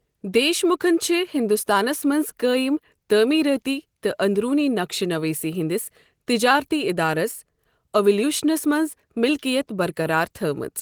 دیش مُکھن چھےٚ ہِنٛدُستانس منٛز قٲیِم تٲمیٖرٲتی تہٕ أنٛدروٗنی نقشہٕ نٔویٖسی ہِنٛدِس تِجٲرتی اِدارس، ایٚوِلیٛوٗشنَس منٛز مِلکِیت برقَرار تھٲومٕژ۔